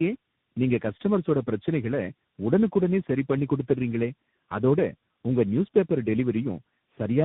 நீங்க கஸ்டமர்ஸோட பிரச்சனைகள உடனக்குடனே சரி பண்ணி கொடுத்திடுறீங்களே, அதோட உங்க நியூஸ்பேப்பர் டெலிவெரியும் சரியான